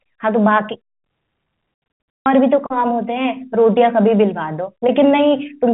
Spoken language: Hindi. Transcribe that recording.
हाँ तो बाकी और भी तो काम होते हैं रोटियां कभी बिलवा दो लेकिन नहीं